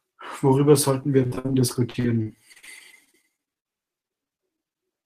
Worüber sollten wir dann diskutieren?